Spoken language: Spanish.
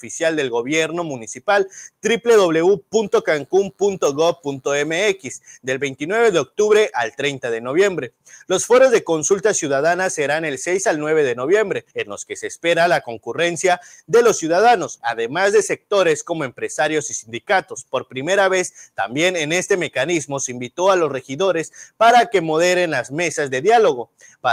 oficial del gobierno municipal www.cancun.gov.mx del 29 de octubre al 30 de noviembre. Los foros de consulta ciudadana serán el 6 al 9 de noviembre noviembre, en los que se espera la concurrencia de los ciudadanos, además de sectores como empresarios y sindicatos. Por primera vez, también en este mecanismo se invitó a los regidores para que moderen las mesas de diálogo.